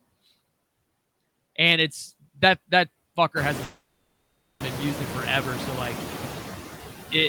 And it's that that fucker hasn't been used in forever. So like it